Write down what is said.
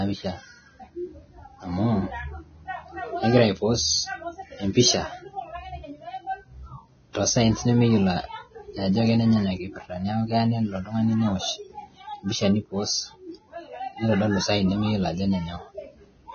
pisha amu kegira aipost empisha too signs nemeyiolo ajo kenenyoo enkipirta neeku kelo neo oltung'ani nei post neitodolu sign nemeyiolo ajo enenyoo.